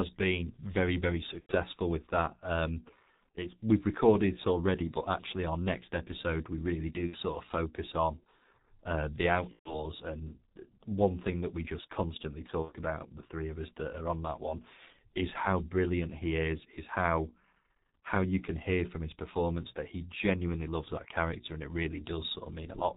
been very, very successful with that. Um, it's we've recorded it already, but actually our next episode we really do sort of focus on uh, the outlaws and one thing that we just constantly talk about the three of us that are on that one is how brilliant he is, is how how you can hear from his performance that he genuinely loves that character and it really does sort of mean a lot